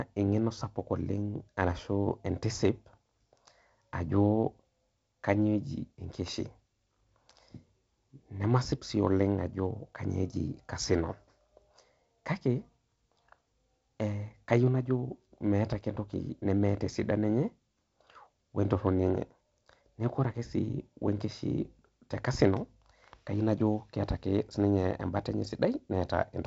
engenosapuk oleng ashu entisip ajo kanyio eji enkeshi, namasip si oleng ajo kanyio eji casino kakebeebkayieu najobmeeta ake entoki nemeeta esidano enye wentoroni enye, neaku ore si enkeshi te casino kayieu najo keeta ake sinye embata enye sidai neeta